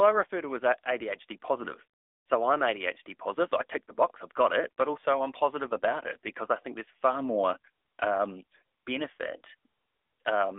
Well, I refer to as ADHD positive so I'm ADHD positive. I tick the box, I've got it, but also I'm positive about it because I think there's far more um, benefit um,